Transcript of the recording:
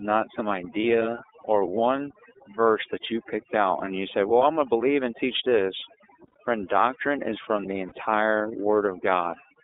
not some idea or one verse that you picked out and you say, Well, I'm going to believe and teach this. Friend, doctrine is from the entire Word of God.